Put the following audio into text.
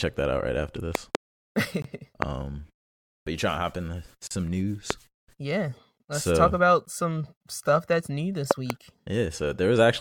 check that out right after this. um, but you trying to hop in some news? Yeah. Let's so, talk about some stuff that's new this week. Yeah, so there was actually